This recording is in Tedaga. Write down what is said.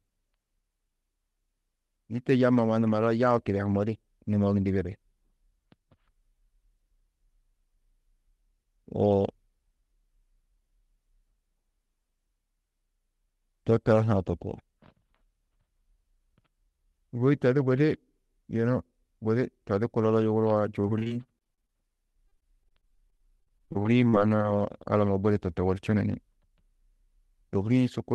yî to yamma mannu marrat yau kidehumodi numo ndigiri, to karaha-ã to koo, kôi to di gudi yunu gudi, to di kulolo yuguruwo čôhuri-ĩ. Čôhuri-ĩ mannu alamma budi totoworčunu ni, čôhuri-ĩ su